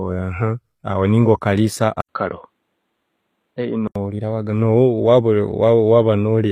aha aho ninga okariisa akaro e- noohurira waaga wa wa waaba noorya